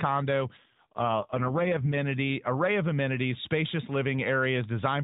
condo. Uh, an array of amenity, array of amenities, spacious living areas designed